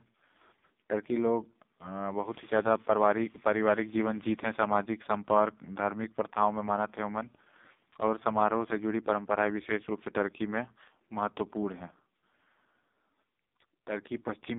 भाषा